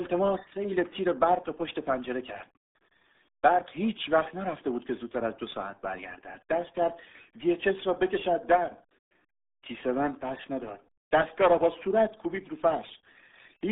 التماس سیل تیر برق پشت پنجره کرد برق هیچ وقت نرفته بود که زودتر از دو ساعت برگردد دست کرد ویچس را بکشد در تیسون پس نداد دستگاه را با صورت کوبید رو فرش